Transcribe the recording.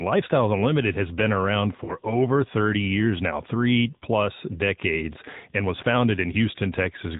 Lifestyles Unlimited has been around for over 30 years now, three plus decades, and was founded in Houston, Texas,